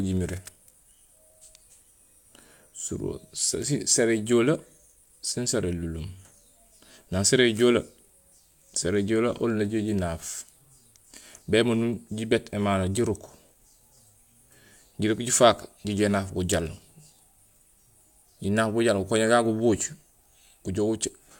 jimiré surugo sa- sa sara éjoole sen sara élunlum. Naŋ sara éjoole, sara éjoole oli na jijoow jinaaf. Bémundum jibéét émano, jiruuk, juruuk jifaak, jijoow énaaf bujaal, jinaaf bujaal, gukoña gagu gubuuc, gujoow guca